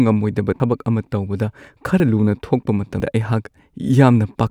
ꯉꯝꯃꯣꯏꯗꯕ ꯊꯕꯛ ꯑꯃ ꯇꯧꯕꯗ ꯈꯔ ꯂꯨꯅ ꯊꯣꯛꯄ ꯃꯇꯝꯗ ꯑꯩꯍꯥꯛ ꯌꯥꯝꯅ